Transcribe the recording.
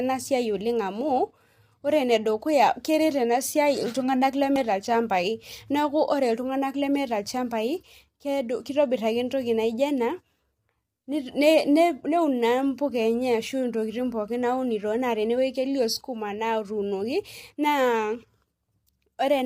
ena siai amu ore enedukuya keret ena siai iltung'anak lemeeta ilchambai neeku ore iltung'anak lemeeta ilchambai keitabir ake entoki naijio ena neun naa impuka enya ashuu intokitin pookin naaunito ena tenewueji kelio sukuma naatunoki naa ore